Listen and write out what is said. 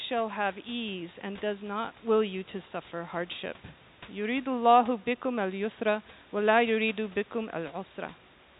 shall have ease and does not will you to suffer hardship. Yuridu Allahu bikum al yusra, wala yuridu bikum al usra.